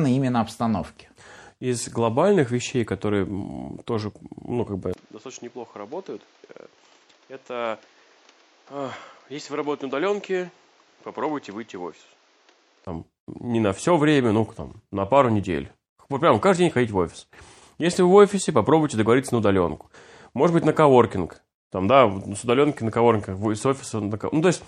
именно обстановки из глобальных вещей, которые тоже, ну, как бы, достаточно неплохо работают, э, это а, если вы работаете на удаленке, попробуйте выйти в офис. Там не на все время, ну, там, на пару недель. Прям каждый день ходить в офис. Если вы в офисе, попробуйте договориться на удаленку. Может быть, на коворкинг. Там, да, с удаленки на коворкинг, с офиса на коворкинг. Ну, то есть,